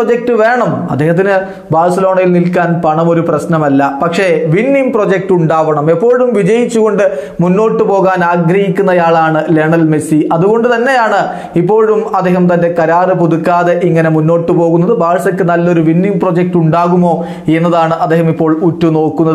project വേണം അദ്ദേഹത്തിന് ബാഴ്സലോണയിൽ നിൽക്കാൻ പണം ഒരു പ്രശ്നമല്ല പക്ഷേ വിന്നിംഗ് പ്രൊജക്ട് ഉണ്ടാവണം എപ്പോഴും വിജയിച്ചുകൊണ്ട് മുന്നോട്ട് പോകാൻ ആഗ്രഹിക്കുന്നയാളാണ് ലയണൽ മെസ്സി അതുകൊണ്ട് തന്നെയാണ് ഇപ്പോഴും അദ്ദേഹം തൻ്റെ കരാറ് പുതുക്കാതെ ഇങ്ങനെ മുന്നോട്ട് പോകുന്നത് ബാഴ്സയ്ക്ക് നല്ല നല്ലൊരു വിന്നിംഗ് പ്രൊജക്റ്റ് ഉണ്ടാകുമോ എന്നതാണ് അദ്ദേഹം ഇപ്പോൾ ഉറ്റുനോക്കുന്നത്